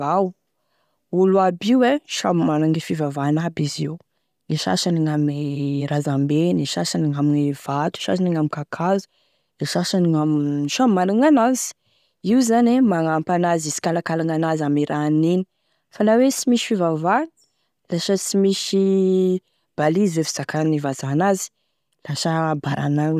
avao, olo aby io e, samy managny e fivavahany aby io, gne sasany ame razambeny, gne sasany ame vato, gne sasany ame kakazo, e sasany ame, samby managny gn'azy, io zany manampy an'azy hisikalakalagny an'azy ame raha aniny, fa la hoe sy misy fivavahany, lasa hoe sy misy balise hoy e fizakane vazaha an'azy lasa baranahagny